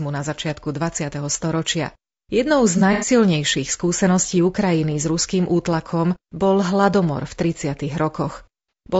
na začiatku 20. storočia. Jednou z najsilnejších skúseností Ukrajiny s ruským útlakom bol hladomor v 30. rokoch. Bol